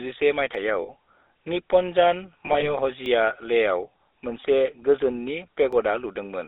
माइथायाव, निप्पनजान माय'ह'जीआ लेहआव मोनसे गोजोननि पेग'डा लुदोंमोन।